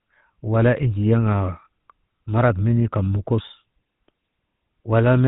wala enjii yaŋaa marat menii kan mikos, walaa